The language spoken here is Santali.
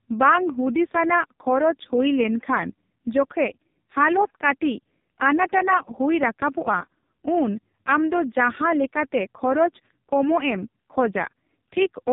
ᱵᱟᱝ ᱦᱩᱫᱤᱥᱟᱱᱟᱜ ᱠᱷᱚᱨᱚᱪ ᱦᱩᱭ ᱞᱮᱱᱠᱷᱟᱱ ᱡᱚᱠᱷᱮᱡ ᱦᱟᱞᱚᱛ ᱠᱟᱹᱴᱤᱡ ᱟᱱᱟᱴᱟᱱᱟᱜ ᱦᱩᱭ ᱨᱟᱠᱟᱵᱚᱜᱼᱟ, ᱩᱱ ᱟᱢᱫᱚ ᱡᱟᱦᱟᱸ ᱞᱮᱠᱟᱛᱮ ᱠᱷᱚᱨᱚᱪ ᱠᱚᱢᱚᱜ ᱮᱢ ᱠᱷᱚᱡᱟ ᱴᱷᱤᱠ